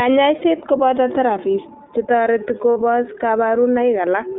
Kanyaiset koboto therapies chetoreti kobos kabarunoik alak